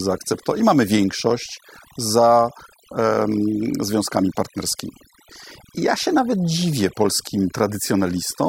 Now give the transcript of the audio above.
zaakceptować, i mamy większość za um, związkami partnerskimi. I ja się nawet dziwię polskim tradycjonalistom,